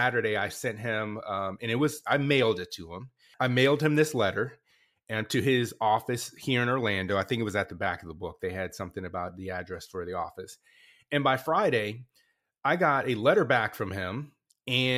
Saturday. I sent him, um, and it was I mailed it to him. I mailed him this letter, and to his office here in Orlando. I think it was at the back of the book. They had something about the address for the office. And by Friday, I got a letter back from him and,